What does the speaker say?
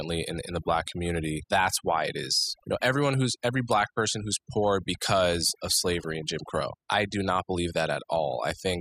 currently in, in the black community. That's why it is. You know, everyone who's every black person who's poor because of slavery and Jim Crow. I do not believe that at all. I think